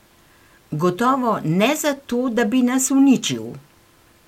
Gotovo ne zato, da bi nas uničil.